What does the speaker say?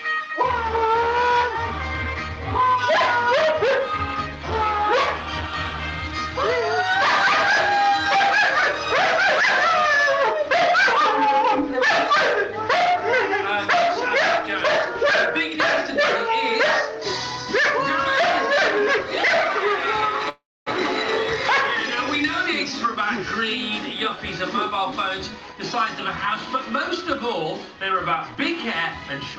green yuppies and mobile phones the size of a house, but most of all, they were about big hair and